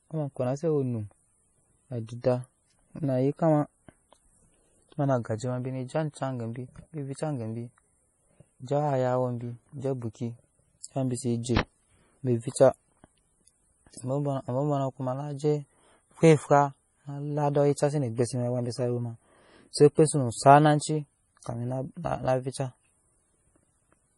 ma ma konase owonum adida maa yikkama bi na agajema bine je ajan gebi bi vica gebi zhima ayawa je buki amɛk bisi je bi vica abɔbɔnɔ abɔbɔnɔ kuma saje fweffaw ala edɔɔ yucase ne ogbuse be awa be sa we se okpei sonu sa nacii na vica